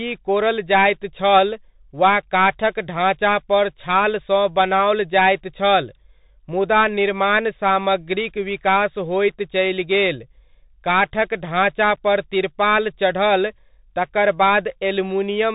कोड़ल जाइत छल वा काठक ढाँचापर छालसँ बनाओल जाइत छल, मुदा निर्माण सामग्रीक विकास होइत चलि गेल, काठक ढाँचापर तिरपाल चढ़ल, तकर बाद एलमुनियमसँ